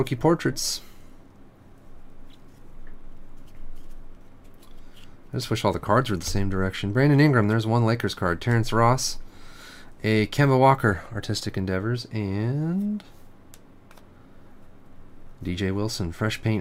Rookie Portraits. I just wish all the cards were the same direction. Brandon Ingram, there's one Lakers card. Terrence Ross, a Kemba Walker, Artistic Endeavors, and DJ Wilson, Fresh Paint